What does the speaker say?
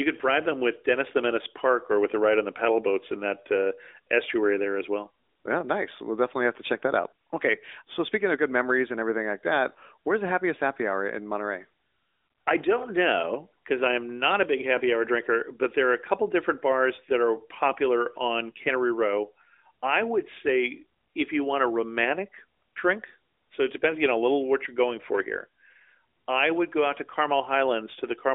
could bribe them with Dennis the Menace Park or with a ride on the paddle boats in that uh, estuary there as well. Yeah, nice. We'll definitely have to check that out. Okay. So speaking of good memories and everything like that, where's the happiest happy hour in Monterey? I don't know because I am not a big happy hour drinker, but there are a couple different bars that are popular on Cannery Row. I would say if you want a romantic drink, so it depends, you know, a little what you're going for here. I would go out to Carmel Highlands to the Carmel